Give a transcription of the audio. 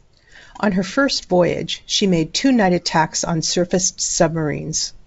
On her first voyage, she made two night attacks on surfaced submarines.